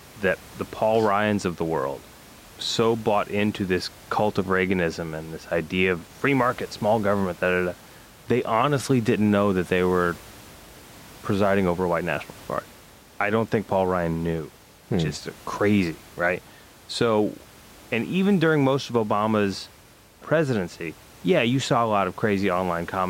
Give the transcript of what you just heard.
that the Paul Ryan's of the world so bought into this cult of Reaganism and this idea of free market, small government, da, da, da, they honestly didn't know that they were presiding over a white nationalist party. I don't think Paul Ryan knew, which hmm. is crazy, right? So, and even during most of Obama's presidency, yeah, you saw a lot of crazy online